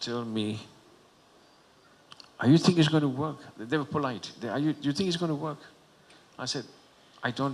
tell me, Are you think it's going to work? They were polite. They, are you, do you think it's going to work? I said, I don't